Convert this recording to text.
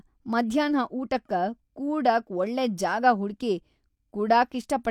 ಮಧ್ಯಾನ್ಹ ಊಟಕ್ಕ ಕೂಡಾಕ್ ಒಳ್ಳೆ ಜಾಗ ಹುಡುಕಿ ಕುಡಾಕ್ ಇಷ್ಟಪಡ್ತೇನೆ.